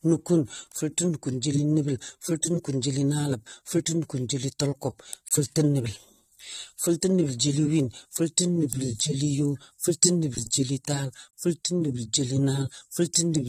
nukun, fʊltənulkun jeli nəbəl, fʊltənukun jeli naaləb, fʊltənukun jeli təlkʊb, fʊltə nəbəl, fʊltə nəbəl jeli win, fʊtəl nəbəl jeli yo feltə nəbəl jeli taal, fʊltə nəbəl jeli naal, fʊltə nəbəl